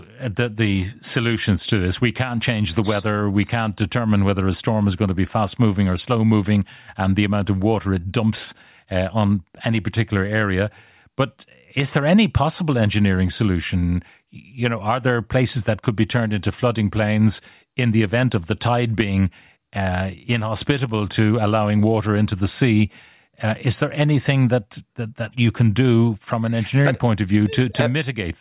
uh, the, the, solutions to this, we can't change the weather. We can't determine whether a storm is going to be fast moving or slow moving and the amount of water it dumps uh, on any particular area. But is there any possible engineering solution? You know, are there places that could be turned into flooding plains in the event of the tide being uh, inhospitable to allowing water into the sea? Uh, is there anything that, that, that you can do from an engineering point of view to, to uh, mitigate